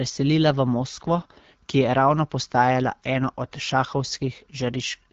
preselila v Moskvo, ki je ravno postajala eno od šahovskih žarišč